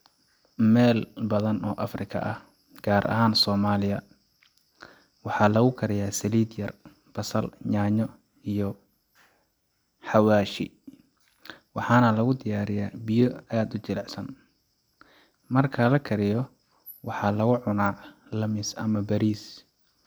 meelo badan oo Afrika ah, gaar ahaan Soomaaliya. Waxaa lagu kariyaa saliid yar, basal, yaanyo, iyo xawaash, waxaana lagu darayaa biyo si ay u jilcsaan. Marka la kariyo, waxaa lagu cunaa laamiis ama bariis,